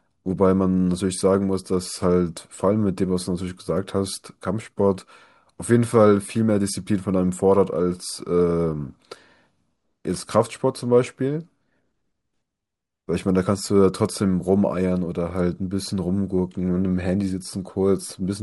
wobei man natürlich sagen muss, dass halt vor allem mit dem, was du natürlich gesagt hast, Kampfsport auf jeden Fall viel mehr Disziplin von einem fordert als ähm, jetzt Kraftsport zum Beispiel. Weil Ich meine, da kannst du ja trotzdem rumeiern oder halt ein bisschen rumgurken und im Handy sitzen kurz, ein bisschen